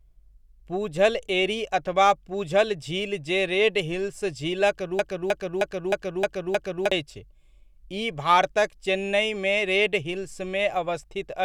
पुझल एरी अथवा पुझल झील जे रेड हिल्स झीलक अछि, ई भारतक चेन्नइमे रेड हिल्समे अवस्थित